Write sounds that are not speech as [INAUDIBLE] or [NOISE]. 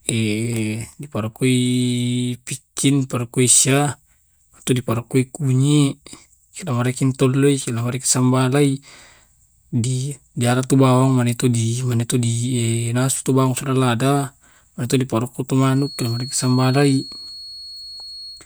[HESITATION] diparokkoi [HESITATION] piccin, diparokkoi syah, atau diparokkoi kunyi, si roamareking tolloi, si roamareking sambalai dialai tu bawang mane tu di mane tu [HESITATION] nasi to bawang su bawa lada. Manetu diparokko to manu [UNINTELLIGIBLE] sambalai